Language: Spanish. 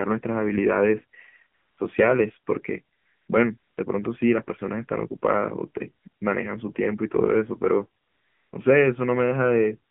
nuestras habilidades sociales, porque, bueno, de pronto sí, las personas están ocupadas o te- manejan su tiempo y todo eso, pero no sé, eso no me deja de